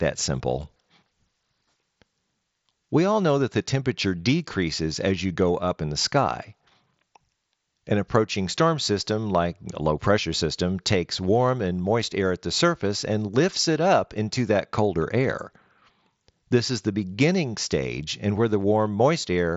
that simple. We all know that the temperature decreases as you go up in the sky. An approaching storm system, like a low pressure system, takes warm and moist air at the surface and lifts it up into that colder air. This is the beginning stage and where the warm, moist air